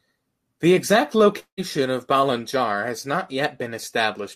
The exact location of Balanjar has not yet been established